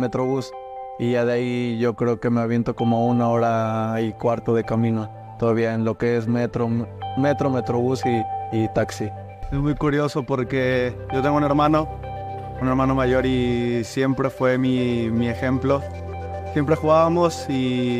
metrobús y ya de ahí yo creo que me aviento como una hora y cuarto de camino todavía en lo que es metro, metro, metrobús y, y taxi. Es muy curioso porque yo tengo un hermano, un hermano mayor y siempre fue mi, mi ejemplo. Siempre jugábamos y